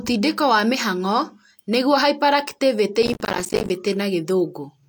mũtindĩko wa mĩhangó nĩguo Hyperactivity-Impulsivity na gĩthũngũ